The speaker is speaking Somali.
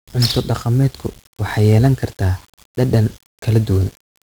Cunto dhaqameedku waxay yeelan kartaa dhadhan kala duwan.